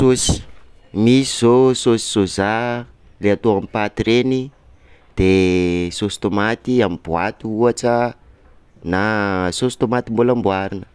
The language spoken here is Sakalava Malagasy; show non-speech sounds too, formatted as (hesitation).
saosy: misy izao saosy soza ilay atao amin'ny paty reny, de (hesitation) saosy tomaty amin'ny boaty ohatra na saosy tomaty mbola amboarina.